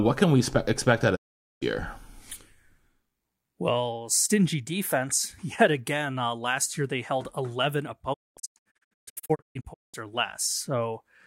what can we spe- expect out year? Well, stingy defense. Yet again, uh, last year they held 11 opponents to 14 points or less. So